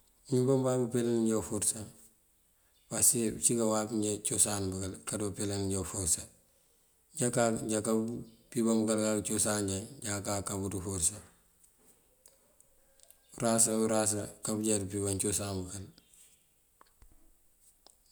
Mëwín bababú peelani njá uforësa pasëk bëncí kawáap njá cosan bëkël, karu bampeelan njá uforësa. Njá kak, njá ka kampímban bëkël kak cosan njá, njá kaka kabut uforësa. Urasa o rasa ká bunjá bunká píban cosan bukël.